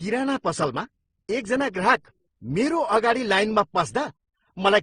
किराना पसलमा एकजना ग्राहक मेरो अगाडि लाइनमा पस्दा मलाई